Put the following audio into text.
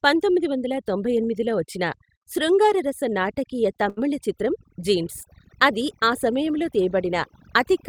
పంతొమ్మిది వందల తొంభై ఎనిమిదిలో వచ్చిన, శృంగారరస నాటకీయ తమిళ చిత్రం జీన్స్, అది ఆ సమయంలో తీయబడిన అతి